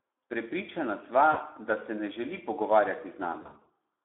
Prepričana sva, da se ne želi pogovarjati z nama.